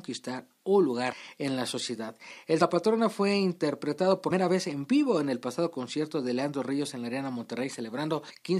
conquistar un lugar en la sociedad. El la patrona fue interpretado por primera vez en vivo en el pasado concierto de Leandro Ríos en la Arena Monterrey celebrando 15